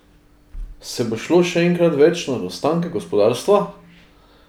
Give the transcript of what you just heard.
Se bo šlo še enkrat več nad ostanke gospodarstva?